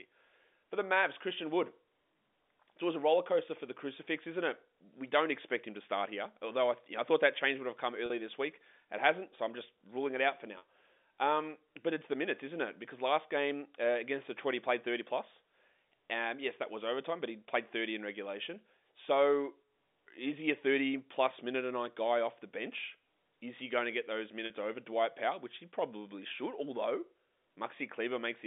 For the Mavs, Christian Wood. It was a roller coaster for the crucifix, isn't it? We don't expect him to start here, although I, th- I thought that change would have come earlier this week. It hasn't, so I'm just ruling it out for now. Um, but it's the minutes, isn't it? Because last game uh, against Detroit, he played 30 plus. Um, yes, that was overtime, but he played 30 in regulation. So is he a 30 plus minute a night guy off the bench? Is he going to get those minutes over Dwight Powell, which he probably should, although Maxi Kleber makes the